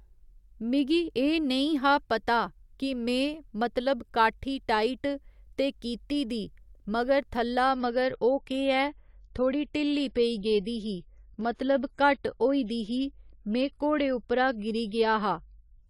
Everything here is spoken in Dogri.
मिगी एह् नेईं हा पता कि में, मतलब काट्ठी टाइट ते कीती दी मगर थल्ला मगर ओह् केह् ऐ थोड़ी ढिल्ली पेई गेदी ही मतलब घट्ट होई दी ही में घोड़े उप्परा घिरी गेआ ते